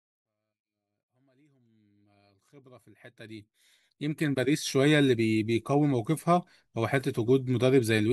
فهم ليهم آه، الخبره في الحته دي يمكن باريس شويه اللي بي- بيقوي موقفها هو حته وجود مدرب زي لويس